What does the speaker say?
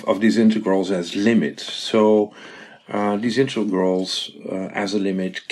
of these integrals as limits. So uh, these integrals uh, as a limit